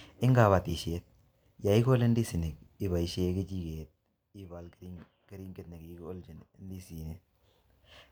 en kobotishet yon ikole indisinik iboishen kejiket ibal keringet nekikoljin ndisinik.